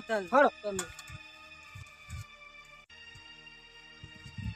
હાલો તમે